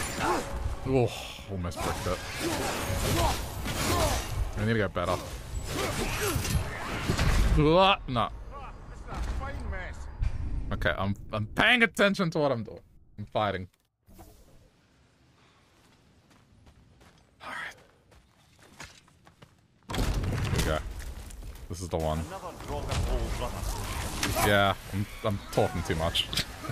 Oh, almost bricked it. I need to get better. Uh, no. Okay, I'm I'm paying attention to what I'm doing. I'm fighting. This is the one. Yeah, I'm, I'm talking too much.